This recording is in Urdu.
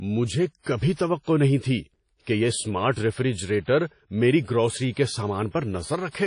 مجھے کبھی توقع نہیں تھی کہ یہ اسمارٹ ریفریجریٹر میری گروسری کے سامان پر نظر رکھے